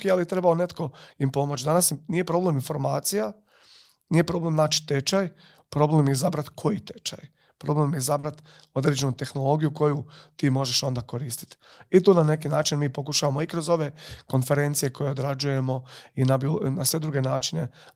ali trebao netko im pomoći. Danas nije problem informacija, nije problem naći tečaj, problem je izabrati koji tečaj. Problem je izabrati određenu tehnologiju koju ti možeš onda koristiti. I tu na neki način mi pokušavamo i kroz ove konferencije koje odrađujemo i na, na sve druge načine